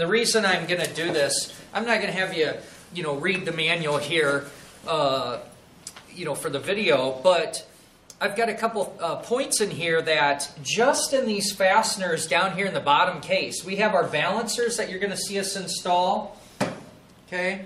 the reason I'm going to do this, I'm not going to have you, you know, read the manual here, uh, you know, for the video, but I've got a couple uh, points in here that just in these fasteners down here in the bottom case, we have our balancers that you're going to see us install Okay,